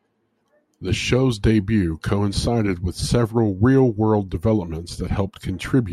The show's debut coincided with several real-world developments that helped contribute